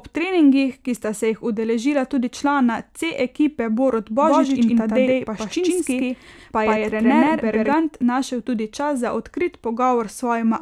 Ob treningih, ki sta se jih udeležila tudi člana C ekipe Borut Božič in Tadej Paščinski, pa je trener Bergant našel tudi čas za odkrit pogovor s svojima